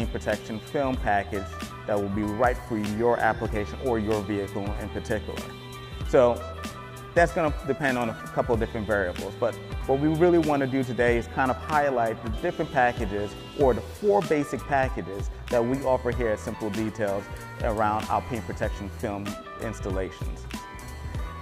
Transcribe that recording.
paint protection film package that will be right for your application or your vehicle in particular. So that's going to depend on a couple different variables. But what we really want to do today is kind of highlight the different packages or the four basic packages that we offer here at Simple Details around our paint protection film installations.